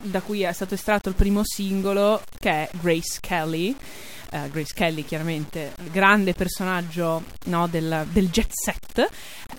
da cui è stato estratto il primo singolo, che è Grace Kelly. Uh, Grace Kelly, chiaramente, grande personaggio no, del, del, jet set.